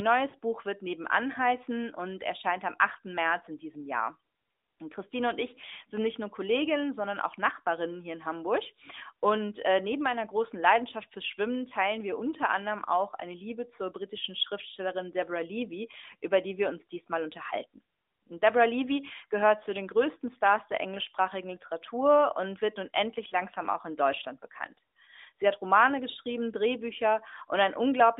neues Buch wird nebenan heißen und erscheint am 8. März in diesem Jahr. Christine und ich sind nicht nur Kolleginnen, sondern auch Nachbarinnen hier in Hamburg. Und äh, neben einer großen Leidenschaft fürs Schwimmen teilen wir unter anderem auch eine Liebe zur britischen Schriftstellerin Deborah Levy, über die wir uns diesmal unterhalten. Deborah Levy gehört zu den größten Stars der englischsprachigen Literatur und wird nun endlich langsam auch in Deutschland bekannt. Sie hat Romane geschrieben, Drehbücher und einen unglaublich